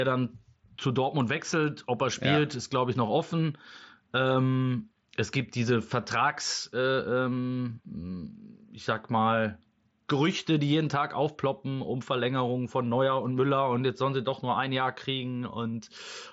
dann zu Dortmund wechselt, ob er spielt, ja. ist glaube ich noch offen. Ähm, es gibt diese Vertrags, äh, ähm, ich sag mal, Gerüchte, die jeden Tag aufploppen um Verlängerungen von Neuer und Müller und jetzt sollen sie doch nur ein Jahr kriegen und